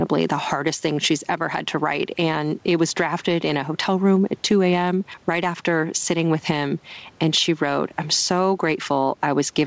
the hardest thing she's ever had to write. And it was drafted in a hotel room at 2 a.m., right after sitting with him. And she wrote, I'm so grateful I was given